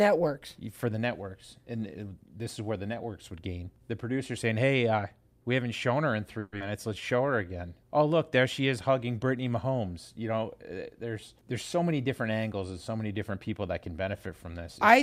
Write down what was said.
networks. For the networks. And uh, this is where the networks would gain. The producer saying, hey, uh, we haven't shown her in three minutes. Let's show her again. Oh, look, there she is hugging Brittany Mahomes. You know, uh, there's there's so many different angles and so many different people that can benefit from this. It's- I